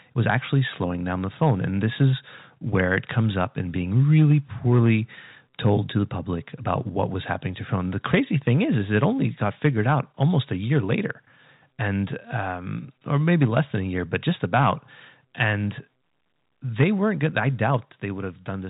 was actually slowing down the phone. And this is where it comes up in being really poorly told to the public about what was happening to phone. The crazy thing is, is it only got figured out almost a year later and um, or maybe less than a year, but just about. And they weren't good. I doubt they would have done this